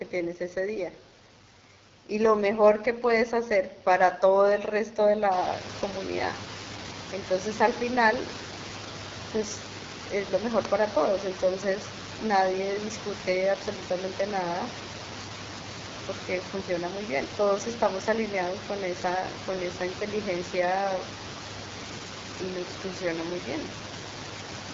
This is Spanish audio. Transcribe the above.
tienes ese día. y lo mejor que puedes hacer para todo el resto de la comunidad. Entonces al final, pues es lo mejor para todos. Entonces nadie discute absolutamente nada porque funciona muy bien. Todos estamos alineados con esa, con esa inteligencia y nos funciona muy bien.